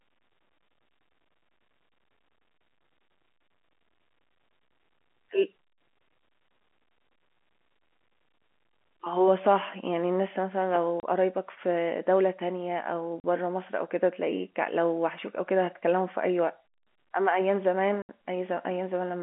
هو صح يعني الناس مثلا لو قرايبك في دولة تانية أو بره مصر أو كده تلاقيك لو وحشوك أو كده هتكلموا في أي وقت أما أيام زمان أي زم... أيام زمان لما